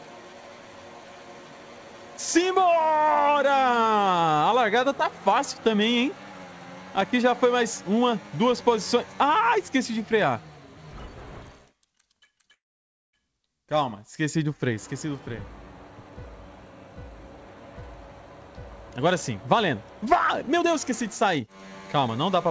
Simbora! A largada tá fácil também, hein? Aqui já foi mais uma, duas posições. Ah, esqueci de frear. Calma, esqueci do freio, esqueci do freio. Agora sim, valendo. Va Meu Deus, esqueci de sair. Calma, não dá pra